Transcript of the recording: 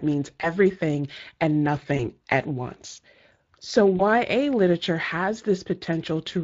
means everything and nothing at once. So, YA literature has this potential to